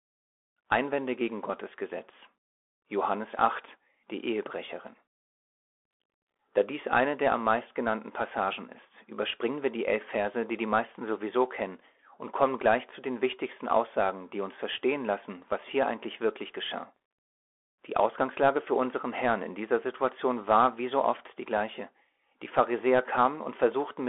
Einwände gegen Gottes Gesetz. Johannes 8, die Ehebrecherin. Da dies eine der am meist genannten Passagen ist, überspringen wir die elf Verse, die die meisten sowieso kennen, und kommen gleich zu den wichtigsten Aussagen, die uns verstehen lassen, was hier eigentlich wirklich geschah. Die Ausgangslage für unseren Herrn in dieser Situation war wie so oft die gleiche. Die Pharisäer kamen und versuchten